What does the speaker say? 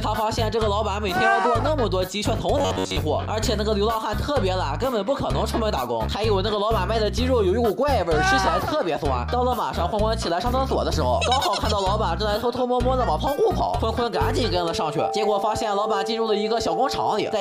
他发现这个老板每天要做那么多鸡，却从来不进货，而且那个流浪汉特别懒，根本不可能出门打工。还有那个老板卖的鸡肉有一股怪味，吃起来特别酸。到了晚上，坤坤起来上厕所的时候，刚好看到老板正在偷偷摸摸的往仓库跑。坤坤赶紧跟了上去，结果发现老板进入了一个小工厂里，在